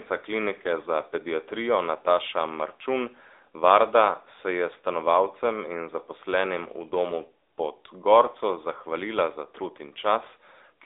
klinike za pediatrijo Nataša Marčun Varda se je stanovalcem in zaposlenim v Domu pod gorco zahvalila za trud in čas, ki